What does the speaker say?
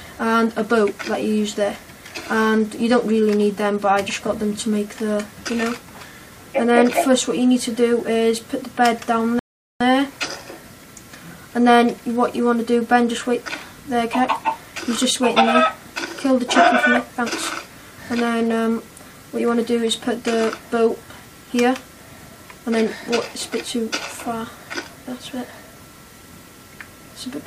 and a boat that you use there. And you don't really need them, but I just got them to make the, you know. And then first what you need to do is put the bed down there. And then what you want to do, Ben, just wait there, you He's just waiting there. Kill the chicken for me, thanks. And then um, what you want to do is put the boat here. And then what, it's a bit too far. That's it. It's a bit